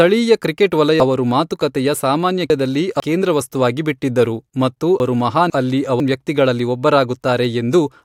ಸ್ಥಳೀಯ ಕ್ರಿಕೆಟ್ ವಲಯದಲ್ಲಿ ಅವರು ಮಾತುಕತೆಯ ಸಾಮಾನ್ಯ ಕೇಂದ್ರವಸ್ತುವಾಗಿ ಬಿಟ್ಟಿದ್ದರು ಮತ್ತು ಅಲ್ಲಿ ಅವರು ಮಹಾನ್ ವ್ಯಕ್ತಿಗಳಲ್ಲಿ ಒಬ್ಬರಾಗುತ್ತಾರೆ ಎಂದು